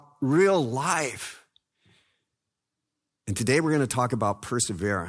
real life. And today we're gonna talk about perseverance